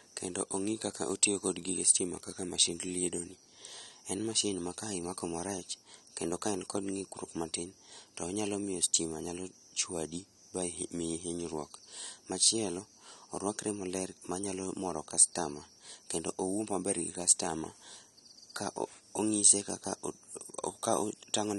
kendo ong'i kaka otiyo kod gige stima kaka mashind liedo ni. En mashin ma ka imako marach, kendo ka en kod ng'ikruok matin, to onyalo miyo stima nyalo chwadi, ba miyi hinyruok. Machielo, orwakre maler manyalo moro customer kendo owuo maber gi customer, ka ong'ise kaka ka otang'one